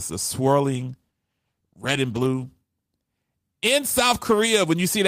the swirling red and blue? In South Korea, when you see